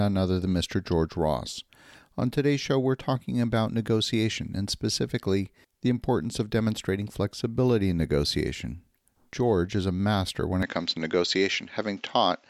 none other than Mr. George Ross. On today's show, we're talking about negotiation and specifically the importance of demonstrating flexibility in negotiation. George is a master when it comes to negotiation, having taught